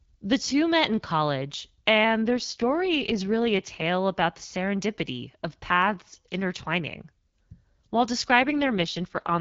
The two met in college, and their story is really a tale about the serendipity of paths intertwining. While describing their mission for On